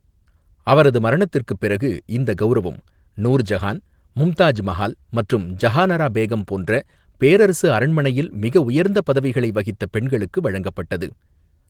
அவரது மரணத்திற்குப் பிறகு, இந்த கவுரவம் நூர்ஜஹான், மும்தாஜ் மஹால் மற்றும் ஜஹானாரா பேகம் போன்ற பேரரசு அரண்மனையில் மிக உயர்ந்த பதவிகளை வகித்த பெண்களுக்கு வழங்கப்பட்டது.